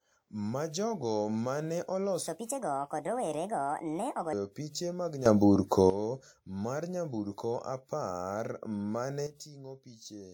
ma jogo ma ne oloso pichego kod rowerego ne ogoyo piche mag nyamburko mar nyamburko apar ma ne ting’o piche